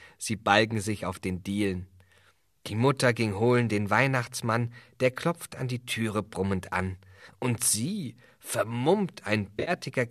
sie balgen sich auf den Dielen. Die Mutter ging holen den Weihnachtsmann, der klopft an die Türe brummend an. Und sie, vermummt ein bärtiger